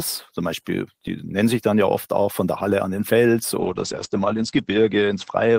zum Beispiel, die nennen sich dann ja oft auch von der Halle an den Fels oder das erste Mal ins Gebirge, ins Freie